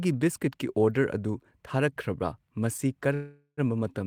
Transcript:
ꯑꯩꯒꯤ ꯕꯤꯁꯀ꯭ꯋꯤꯠꯀꯤ ꯑꯣꯔꯗꯔ ꯑꯗꯨ ꯊꯥꯔꯛꯈ꯭ꯔꯕ꯭ꯔꯥ ꯃꯁꯤ ꯀꯔꯝꯕ ꯃꯇꯝꯗ